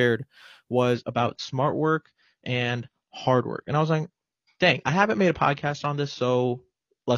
shared was about smart work and hard work. And I was like, dang, I haven't made a podcast on this. So let's